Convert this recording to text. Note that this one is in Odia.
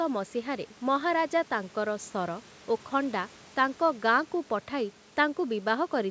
ମସିହାରେ ମହାରାଜା ତାଙ୍କର ଶର ଓ ଖଣ୍ଡା ତାଙ୍କ ଗାଁକୁ ପଠାଇ ତାଙ୍କୁ ବିବାହ